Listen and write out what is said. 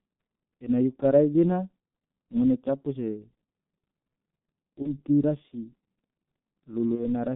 ene yuka rai gena ngone capu se unti rasi lulu ena